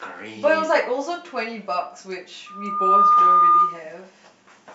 but it was like also twenty bucks which we both don't really have